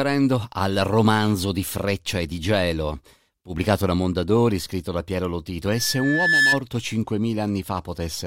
riferendo al romanzo di Freccia e di Gelo, pubblicato da Mondadori, scritto da Piero Lotito, e se un uomo morto 5.000 anni fa potesse